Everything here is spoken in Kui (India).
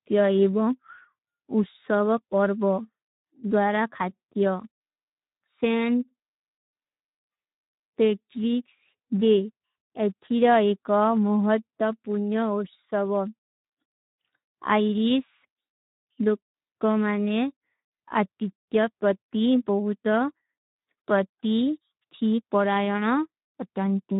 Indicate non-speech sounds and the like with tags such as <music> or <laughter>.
ଏବଂ ଉସ୍ଵବ ପରବୋ ଦ୍ଵାରା ଖାତ୍ଯା। ସେନ୍ଟ <hesitation> ପେଟ୍ରୀକ୍ସ ଦେଖ, ଏଖିର ଏକ ମୁହତ୍ତ ପୁନ୍ଯ ଉସ୍ଵବ। ଆଈରୀଶ ଲୋଗ କୋ ମାନେ ଆତିତ୍ଯା ପତୀ ବୋହୁତ ପତୀ ଥୀ ପଡାଯାନ ଅଧନ୍ତୀ।